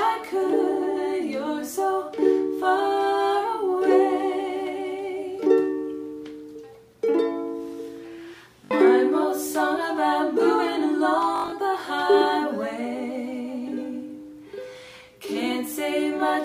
along the highway. Can't say much